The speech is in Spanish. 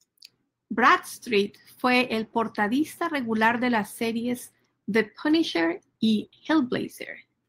Bradstreet fue el portadista regular de las series T"he Punisher" y "Hellblazer".